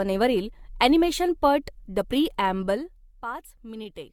प्रस्तावनेवरील ऍनिमेशनपट the preamble पाच मिनिटे